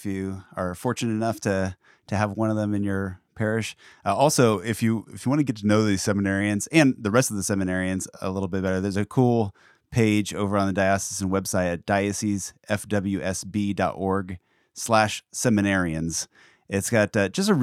you are fortunate enough to to have one of them in your parish. Uh, also, if you if you want to get to know these seminarians and the rest of the seminarians a little bit better, there's a cool page over on the diocesan website at diocesefwsb.org slash seminarians. It's got uh, just a